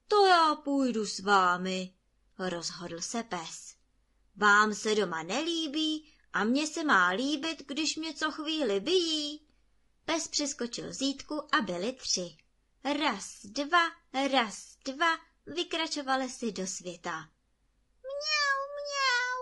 To já půjdu s vámi, rozhodl se pes. Vám se doma nelíbí a mně se má líbit, když mě co chvíli bijí. Pes přeskočil zítku a byli tři. Raz, dva, raz, dva, vykračovali si do světa.